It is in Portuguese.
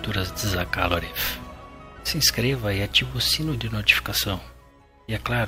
aventuras de Zakalorif. Se inscreva e ative o sino de notificação. E é claro,